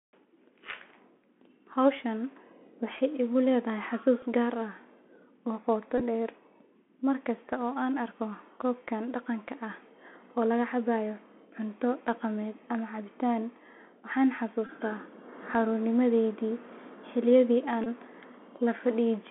Hawshan waxay igu leedahay xusuus gaar ah oo qoto dheer. Mar kasta oo aan arko koobkan dhaqanka ah oo laga cabayo cunto dhaqameed ama cabitaan, waxaan xasuustaa carruurnimadaydii, xilliyadii aan la fadhiyi